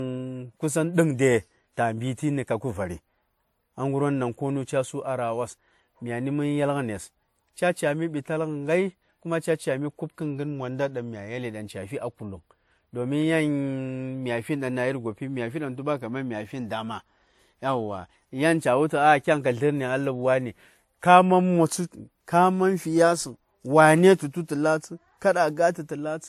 kusan dəŋ de, ta: mbi ti nə kapkə va̱ri a gərwonɗaŋ konu ca: su a ra: wos, mya:ni mən yelgənes ca ca:miɓitalgənghai, kuma ca ca:mi ku:pkən gən monda ɗaŋ mya yelli ca: fi a kuluŋ domin ya:n mya fi ni na̱ iri goppi, mya fi ɗaŋkutuŋɓa mya fi nə dama, yauwa. In ya:n ca wul tu ah, kyan ka zlə:rni a ləb wa:ni, ka man motsə tə-kaman motsə tə, ka man fi ya:səŋ, wa:ne tə tu tə la:tsə, kada a ga:tə tə la:tsəŋ,